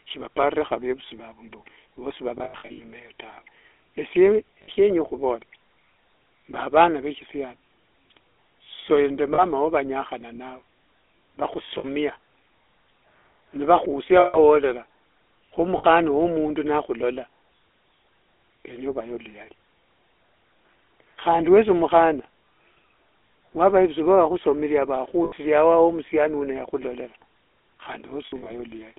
shivapareho vevusi vavu taa vosi vavalekha inyumai taweesie senyenya khuvola, mba avana ve sishiani soo nende mamawo vanyakha inawe vakhusomia nivakhusia wuwolera khu mukhana wa mundu nakhulola, ndenya ovae luhyali handi wesi mukhana wa vevusi voo vakhusomia vakhusiaria wa musiani uno yakhulolera handi wesi ovaye luhyali.